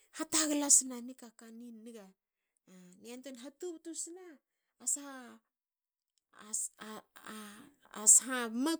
hatagala sna nikaka niniga. ne yantuen ha tubtu sna a sha- sha makum